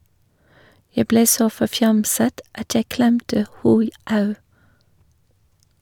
Jeg ble så forfjamset at jeg klemte ho au.